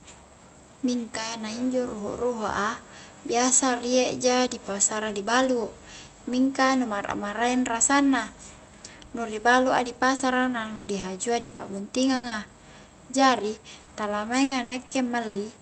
Mingka na injo ruhu-ruhua biasa riek ja ri pasara ri balu mingka nu mara-maraeng rasanna, nu ri balu a ripasara na nu di hajua di pa'buntingang a jari taa mainga nakke malli